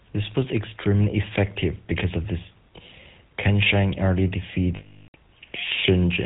This was extremely effective and because of this Kenshin nearly defeated Shingen.